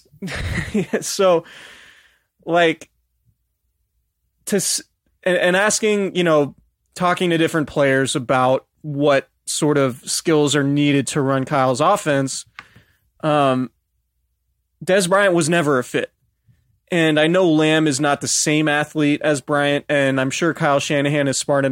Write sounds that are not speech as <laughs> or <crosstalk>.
<laughs> so like to and, and asking you know talking to different players about what sort of skills are needed to run Kyle's offense um Dez Bryant was never a fit and I know Lamb is not the same athlete as Bryant, and I'm sure Kyle Shanahan is smart